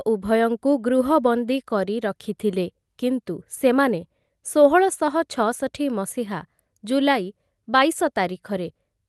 ଉଭୟଙ୍କୁ ଗୃହବନ୍ଦୀ କରି ରଖିଥିଲେ, କିନ୍ତୁ ସେମାନେ ଷୋହଳଶହ ଛଅଷଠି ମସିହା, ଜୁଲାଇ ବାଇଶ ତାରିଖରେ